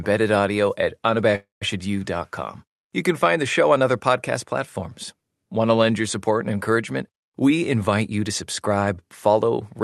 embedded audio at unabashedyou.com. You can find the show on other podcast platforms. Want to lend your support and encouragement? We invite you to subscribe, follow,